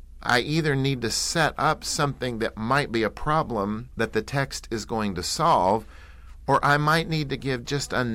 I either need to set up something that might be a problem that the text is going to solve, or I might need to give just